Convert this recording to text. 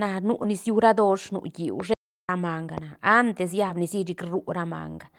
na nu nis siú ra dosh nu lliú sheta ra manga na antes llaab nicií rru ra manga